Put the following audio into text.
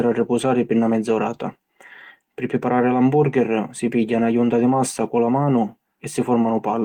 arripusari pi na menza urata. Pi priparari l’ambùrgheri, si pigghia na junta di massa cu la manu e si fòrmanu palli